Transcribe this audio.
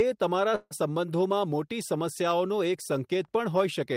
તમારા સંબંધોમાં મોટી સમસ્યાઓનો એક સંકેત પણ હોઈ શકે